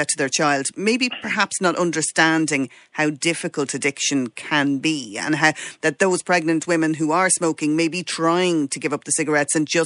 that to their child? Maybe perhaps not understanding how difficult addiction can be and how that those pregnant women who are smoking may be trying to give up the cigarettes and just